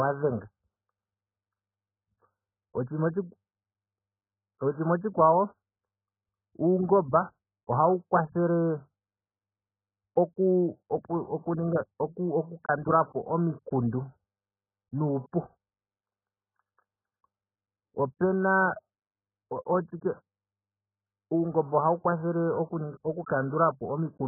owa dhenga, otshiima otshikwawo otshiima otshi kwawo uungomba ohawu kwathele oku- oku ninga, oku kandulapo omikundu nuupu, opena otshike, uungomba ohawu kwathele oku kandulapo omikundu